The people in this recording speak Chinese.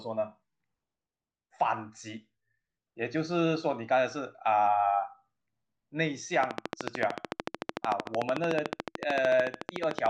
说呢？反击，也就是说你刚才是啊、呃内向直觉啊，我们的呃第二条